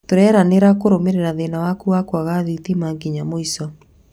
Tũreranĩra kurũmirĩra thĩna waku wa kwaga thitima nginya mũico.